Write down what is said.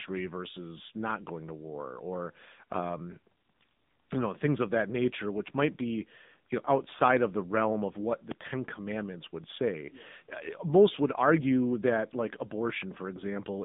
country versus not going to war or um, you know things of that nature which might be you know outside of the realm of what the 10 commandments would say uh, most would argue that like abortion for example